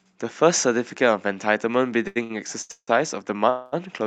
the first Certificate of Entitlement bidding exercise of the month